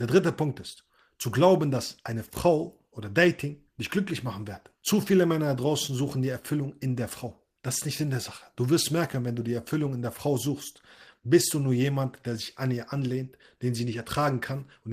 Der dritte Punkt ist, zu glauben, dass eine Frau oder Dating dich glücklich machen wird. Zu viele Männer da draußen suchen die Erfüllung in der Frau. Das ist nicht Sinn der Sache. Du wirst merken, wenn du die Erfüllung in der Frau suchst, bist du nur jemand, der sich an ihr anlehnt, den sie nicht ertragen kann und